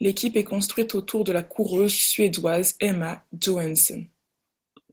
L'équipe est construite autour de la coureuse suédoise Emma Johansson.